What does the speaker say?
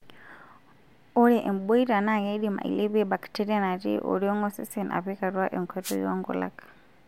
Ore emboita naa keidim ailepie bakteria natii oriong' osesen apik atua enkoitoi oonkulak.